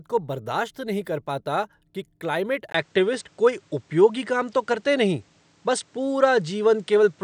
को बर्दाश्त नहीं कर पाता कि क्लाइमेट एक्टिविस्ट कोई उपयोगी काम तो करते नहीं, बस पूरा जीवन केवल